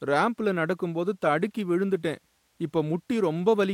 ராம்ப்ல நடக்கும்போது தடுக்கி விழுந்துட்டேன், இப்ப முட்டி ரொம்ப